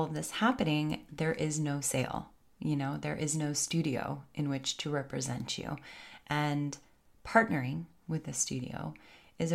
of this happening, there is no sale. You know, there is no studio in which to represent you. And partnering with a studio is